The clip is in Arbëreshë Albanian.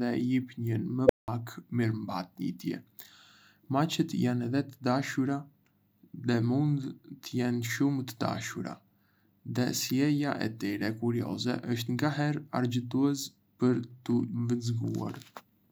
dhe lîpënjën më pak mirëmbajtje. Macet janë edhé të dashura dhe mund të jenë shumë të dashura, dhe sjellja e tyre kurioze është ngaherë argëtuese për t'u vëzhguar.